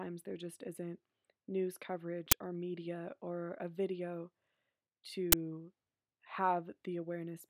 there just isn't news coverage or media or a video to have the awareness